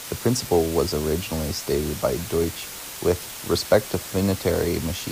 The principle was originally stated by Deutsch with respect to finitary machines